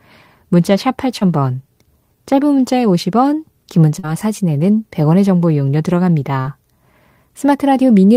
문자 샵 8000번. 짧은 문자에 50원, 긴 문자와 사진에는 100원의 정보 이용료 들어갑니다. 스마트 라디오 미니로